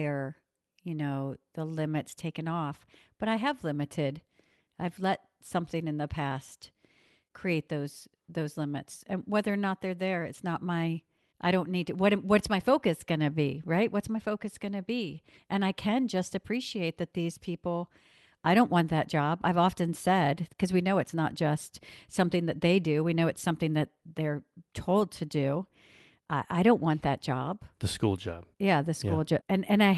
higher, you know, the limits taken off. But I have limited. I've let something in the past create those those limits and whether or not they're there it's not my I don't need to what what's my focus going to be, right? What's my focus going to be? And I can just appreciate that these people I don't want that job. I've often said because we know it's not just something that they do. We know it's something that they're told to do. I, I don't want that job. The school job. Yeah, the school yeah. job. And and I